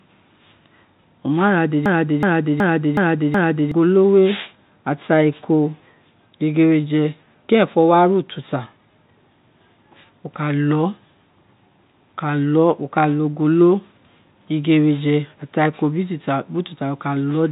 wo ma ra dede ata riko, beletietie iregeje, keren fọ wo wa ra ututa woka lo wo ka lo ogolo igereje atariko biri ututa, wo ka lọ